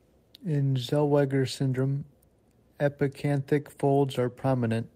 In Zellweger syndrome, epicanthic folds are prominent.